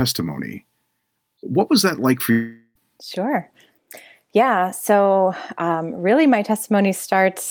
testimony. What was that like for Sure. Yeah, so um, really my testimony starts